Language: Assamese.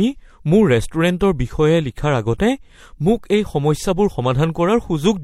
মোৰ ৰেষ্টুৰেণ্টৰ বিষয়ে লিখাৰ আগতে মোক এই সমস্যাবোৰ সমাধান কৰাৰ সুযোগ